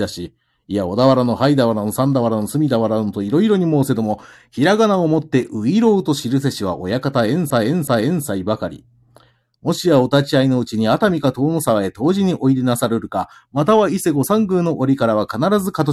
出し、いや、小田原の灰田原の三田原の隅田原のといろいろに申せども、ひらがなをもってういろうとるせしは親方遠斎ばかり。もしやお立ち会いのうちに熱海か遠野沢へ当時においでなされるか、または伊勢御三宮の折からは必ず